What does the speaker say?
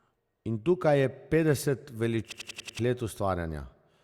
In tukaj je petdeset veličastnih let ustvarjanja.